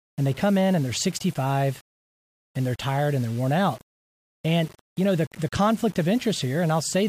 And they come in and they're 65 and they're tired and they're worn out. And you know, the, the conflict of interest here, and I'll say